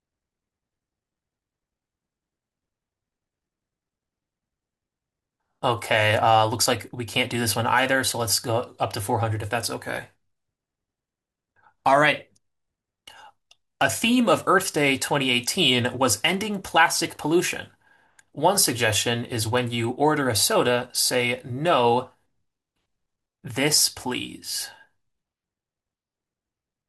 Okay, uh looks like we can't do this one either, so let's go up to 400 if that's okay. All right. A theme of Earth Day 2018 was ending plastic pollution. One suggestion is when you order a soda, say no, this please.